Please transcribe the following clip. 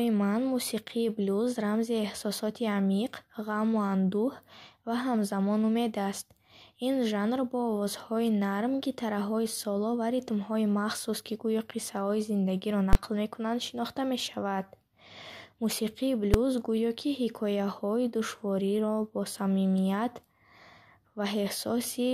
ман мусиқии блюз рамзи эҳсосоти амиқ, ғаму андӯҳ ва ҳамзамон умед аст. Ин жанр бо овозҳои нарм, гитараҳои соло ва ритмҳои махсус, ки гӯё қиссаҳои зиндагиро нақл мекунанд, шинохта мешавад. Мусиқии блюз гӯё ки ҳикояҳои душвориро бо самимият ва эҳсоси